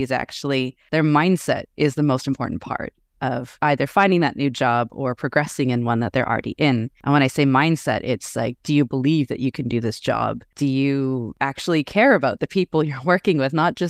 is actually their mindset is the most important part of either finding that new job or progressing in one that they're already in. And when I say mindset, it's like, do you believe that you can do this job? Do you actually care about the people you're working with, not just